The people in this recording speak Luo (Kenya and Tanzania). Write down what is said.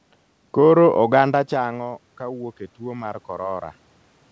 Koro oganda chang'o kawuok e tuo mar korora.